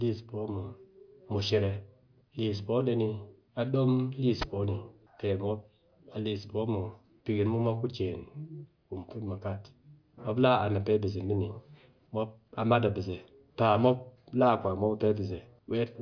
liis po mun mɨshere, liis poo dee ni, a dom liis po ni, pe mop, a liis poo mun, pikin mu mo ku ken, ku mu put mu kat, mop laa an an pe bise dee ni, mop, a mat a bise, paa mop laa kwa mop pe bise, weet ku